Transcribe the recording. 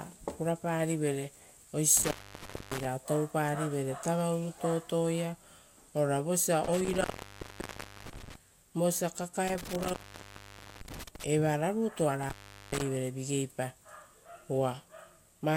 puraparivere oisio ra toupari tavauru totoia ora vosia vosia kakae Evara rutu oara vatepaivere vigeipa uva